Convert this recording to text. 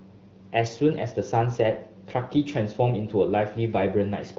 as soon as the sun set Clarke Quay transform into a lively vibrant night